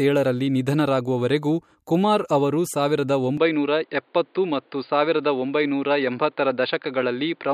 ಎಂಬತ್ತೇಳರಲ್ಲಿ ನಿಧನರಾಗುವವರೆಗೂ, ಕುಮಾರ್ ಅವರು ಸಾವಿರದ ಒಂಬೈನೂರ ಎಪ್ಪತ್ತು ಮತ್ತು ಸಾವಿರದ ಒಂಬೈನೂರ ಎಂಬತ್ತರ ದಶಕಗಳಲ್ಲಿ